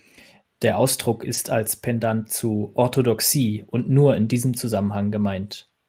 Der Ausdruck ist als Pendant zu "Orthodoxie" und nur in diesem Zusammenhang gemeint.